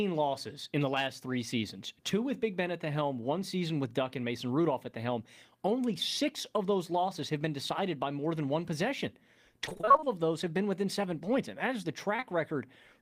losses in the last three seasons two with Big Ben at the helm, one season with Duck and Mason Rudolph at the helm. Only six of those losses have been decided by more than one possession. 12 of those have been within seven points, and that is the track record